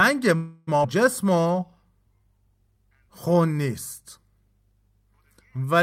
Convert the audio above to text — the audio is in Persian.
جنگ ما جسم و خون نیست